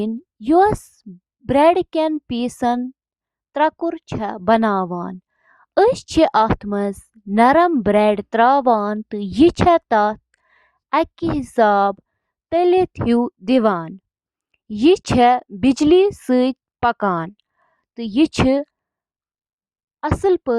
استعمال کٔرتھ کھین